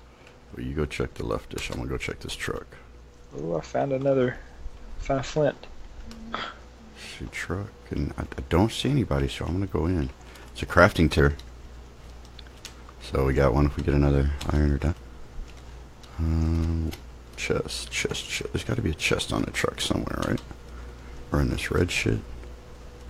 Well, you go check the left-ish. I'm gonna go check this truck. Oh, I found another. Found a flint. truck, and I, I don't see anybody, so I'm gonna go in. It's a crafting here. So we got one if we get another iron or Um, chest, chest, chest. There's got to be a chest on the truck somewhere, right? Or in this red shit.